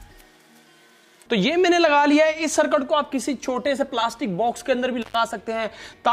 तो ये मैंने लगा लिया है इस सर्किट को आप किसी छोटे से प्लास्टिक बॉक्स के अंदर भी लगा सकते हैं